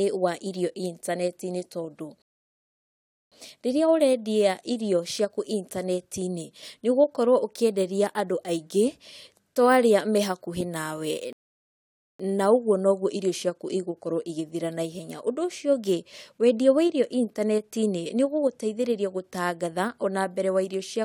wa irio intaneti-inĩ tondũ, rĩrĩa ũrendia irio ciaku intaneti-inĩ nĩ ũgũkorwo ũkĩenderia andũ aingĩ, to arĩa me hakuhĩ nawe na ũgwo nogwo irio ciaku igũkorwo igĩthira naihenya. Ũndũ ũcio ũngĩ, wendia wa irio intaneti-inĩ niũgũgũteithĩrĩria gũtangatha ona mbere wa irio ciaku